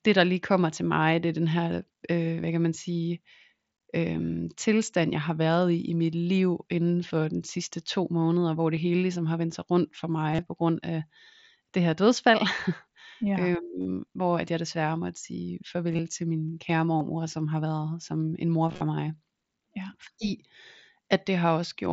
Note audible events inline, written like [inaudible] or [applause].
det der lige kommer til mig, det er den her, øh, hvad kan man sige, øh, øh, tilstand, jeg har været i i mit liv inden for den sidste to måneder, hvor det hele ligesom har vendt sig rundt for mig på grund af det her dødsfald. Ja. [laughs] øhm, hvor at jeg desværre måtte sige farvel til min kære mormor, som har været som en mor for mig. Ja. Fordi at det har også